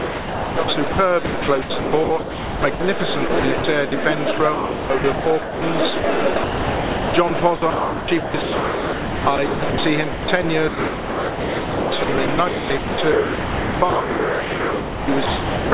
superb in close support, magnificent in its air defence role over the Falklands, John Fozard, chief designer. I didn't see him for 10 years after I left the Air Force, and in 1982 at the Farnborough Air Show, he was